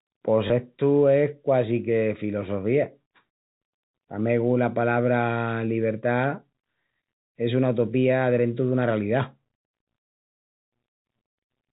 Pos estu es quasi que filosofía. Pa megu la palabra libertá es una utopía adrentu duna ralidá.